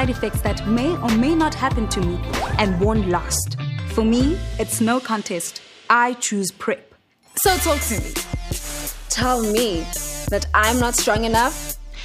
effects that may or may not happen to me and won't last. For me, it's no contest. I choose PrEP. So talk to me. Tell me that I'm not strong enough